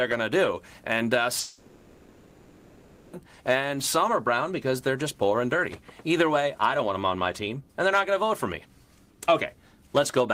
they're going to do. And uh, some and some are brown because they're just poor and dirty. Either way, I don't want them on my team, and they're not going to vote for me. Okay, let's go